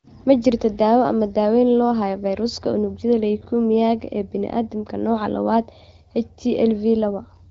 Ma jirto daawo ama daaweyn loo hayo fayraska unugyada leukemia-ga ee bini'aadamka, nooca labo (HTLV laba).